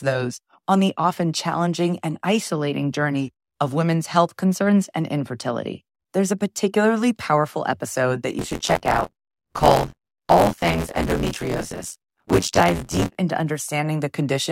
those on the often challenging and isolating journey of women's health concerns and infertility. There's a particularly powerful episode that you should check out called All Things Endometriosis, which dives deep into understanding the condition